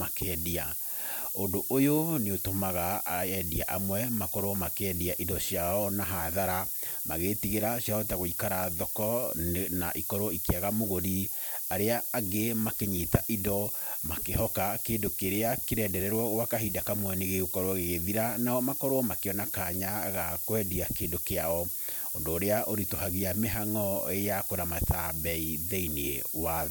makĩendia. Ũndũ ũyũ nĩ ũtũmaga endia amwe, makorwo makĩendia indo ciao na hathara, magĩtigĩra ciahota gũĩkara thoko na ikorwo ikĩaga mũgũri, arĩa angĩ makĩnyita indo, makĩhoka kĩndũ kĩrĩa kĩrendererwo nĩgĩgũkorwo gĩgĩthira, nao makorwo makĩona kanya gakwendia kĩndũ kĩao, ũndũ ũrĩa ũritũhagia mĩhang'o ya kũramata mbei thĩiniĩ wa